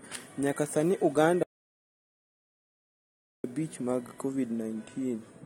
Nyaka sani Uganda abich mag Covid-19.